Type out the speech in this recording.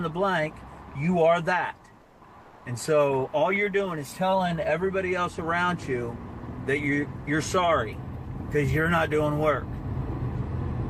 the blank, you are that. And so all you're doing is telling everybody else around you that you you're sorry because you're not doing work.